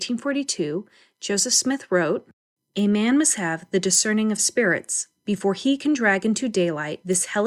1842, Joseph Smith wrote A man must have the discerning of spirits before he can drag into daylight this hellish